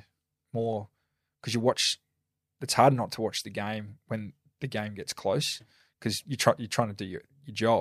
more because you watch. It's hard not to watch the game when the game gets close because you try you're trying to do your, your job,